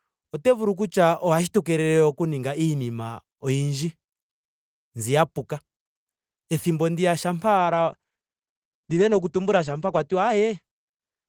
ote vulu kutya ohashi tu keelele oku ninga iinima oyindj mbi ya puka. Ethimbo ndiya shampa ashike nda dhina okutumbula shampa kwa tiwa aaye